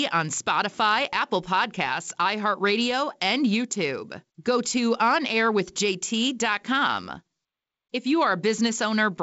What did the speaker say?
on Spotify, Apple Podcasts, iHeartRadio, and YouTube. Go to onairwithjt.com. If you are a business owner,